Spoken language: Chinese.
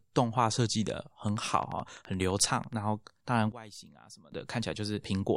动画设计的很好啊，很流畅，然后。当然，外形啊什么的，看起来就是苹果